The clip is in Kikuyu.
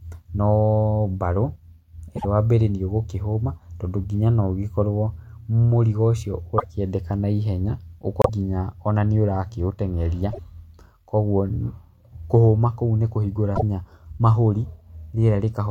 No mbarũ, wambere nĩũgũkĩhũma, tondũ nginya no ũgĩkorwo mũrigo ũcio ũrakĩendekana ihenya, ũkore nginya ona nĩũrakĩũtengeria, koguo kũhũma kũu nĩkũhingũraga nginya mahũri, rĩera rĩkahota